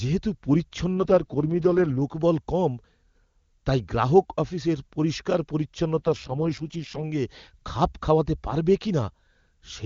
যেহেতু পরিচ্ছন্নতার কর্মীদলের লোকবল কম, তাই গ্রাহক অফিসের পরিষ্কার পরিচ্ছন্নতার সময়সূচীর সঙ্গে খাপ খাওয়াতে পারবে কিনা সেটা